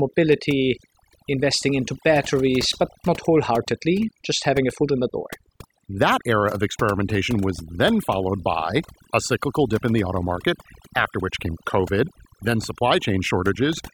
mobility, investing into batteries, but not wholeheartedly, just having a foot in the door. That era of experimentation was then followed by a cyclical dip in the auto market, after which came COVID, then supply chain shortages,